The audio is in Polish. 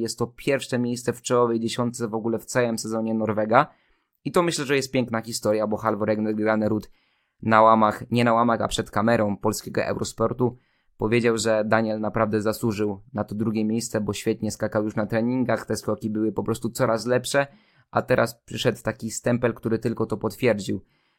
jest to pierwsze miejsce w czołowej dziesiątce w ogóle w całym sezonie Norwega. I to myślę, że jest piękna historia, bo Halvor Granerud na łamach, nie na łamach, a przed kamerą polskiego Eurosportu powiedział, że Daniel naprawdę zasłużył na to drugie miejsce, bo świetnie skakał już na treningach, te skoki były po prostu coraz lepsze, a teraz przyszedł taki stempel, który tylko to potwierdził –